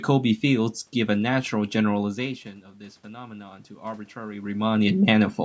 Jacobi fields give a natural generalization of this phenomenon to arbitrary Riemannian manifolds.